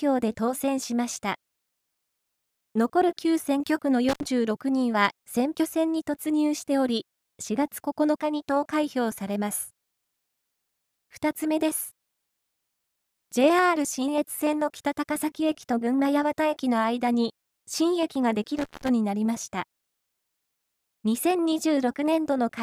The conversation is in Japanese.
票で当選しました。残る旧選挙区の46人は選挙戦に突入しており、4月9日に投開票されます。2つ目です。JR 新越線の北高崎駅と群馬八幡駅の間に新駅ができになりました。2026年度の開